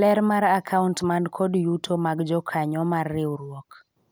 ler mar akaunt man kod yuto mag jokanyo mar riwruok